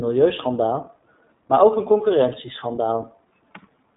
milieuschandaal, maar ook een concurrentieschandaal.